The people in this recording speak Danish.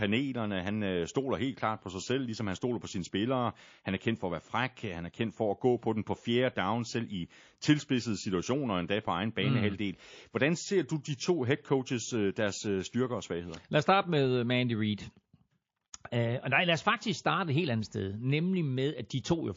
panelerne. Han øh, stoler helt klart på sig selv, ligesom han stoler på sine spillere. Han er kendt for at være fræk, han er kendt for at gå på den på fjerde down, selv i tilspidsede situationer, endda på egen banehalvdel. Mm. Hvordan ser du de to head coaches, øh, deres øh, styrker og svagheder? Lad os starte med øh, Mandy Reid. Uh, og nej, lad os faktisk starte et helt andet sted, nemlig med, at de to jo